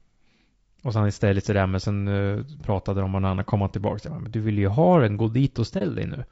Och så han ställde sig där, men sen eh, pratade de och när han kom tillbaka. Jag bara, men du vill ju ha den, gå dit och ställ dig nu.